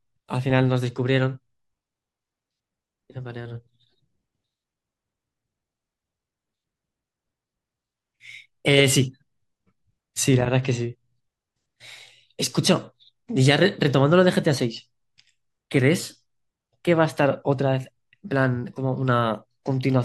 al final nos descubrieron y nos banearon. Eh, sí, sí, la verdad es que sí. Escucha, y ya re- retomando lo de GTA 6, ¿crees que va a estar otra vez, en plan, como una continuación